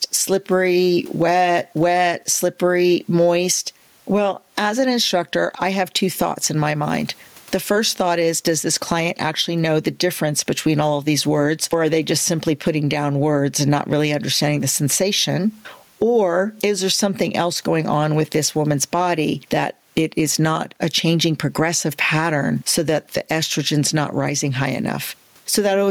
slippery, wet, wet, slippery, moist. Well, as an instructor, I have two thoughts in my mind. The first thought is Does this client actually know the difference between all of these words, or are they just simply putting down words and not really understanding the sensation? Or is there something else going on with this woman's body that it is not a changing progressive pattern so that the estrogen's not rising high enough. So that